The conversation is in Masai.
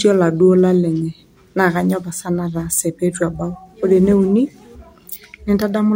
iladoo lolan naa kainyio pasa nataase peitu ebau. Ore ene uni , nintadamu